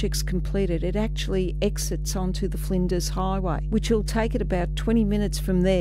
completed, it actually exits onto the Flinders Highway, which will take it about 20 minutes from there